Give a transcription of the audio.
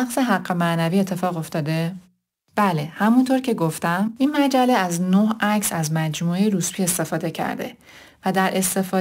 نقص حق معنوی اتفاق افتاده بله همونطور که گفتم این مجله از 9 عکس از مجموعه روسپی استفاده کرده و در استفاده